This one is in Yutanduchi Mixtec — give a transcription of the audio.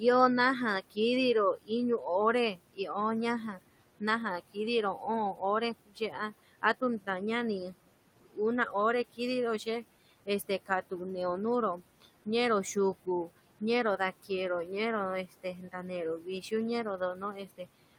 iho naja kidinro iño onré hi iho ñaja najan kidiró o'on onre ye'a atun tañadei una onre kidiró yee este katuu yeu ñonró, ñenró yuku ñenro ndakero indañenro viyuu ñneró yuno este,